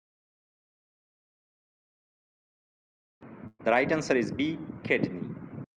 The right answer is B. Kidney.